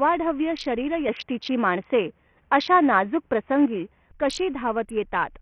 अवाढव्य शरीर यष्टीची माणसे अशा नाजुक प्रसंगी कशी धावत येतात